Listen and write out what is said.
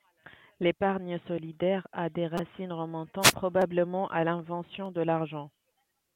L’épargne solidaire a des racines remontant probablement à l'invention de l'argent.